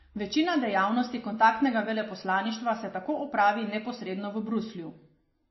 Večina dejavnosti kontaktnega veleposlaništva se tako opravi neposredno v Bruslju.